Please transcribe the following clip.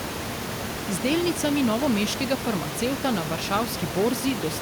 Z delnicami novomeškega farmacevta na varšavski borzi